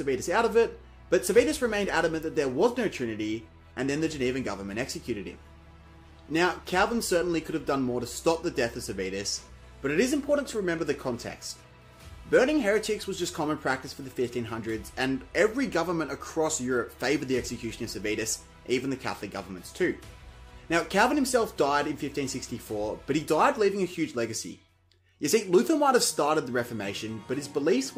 Servetus out of it, but Servetus remained adamant that there was no Trinity, and then the Genevan government executed him. Now, Calvin certainly could have done more to stop the death of Servetus, but it is important to remember the context. Burning heretics was just common practice for the 1500s, and every government across Europe favoured the execution of Servetus, even the Catholic governments too. Now, Calvin himself died in 1564, but he died leaving a huge legacy. You see, Luther might have started the Reformation, but his beliefs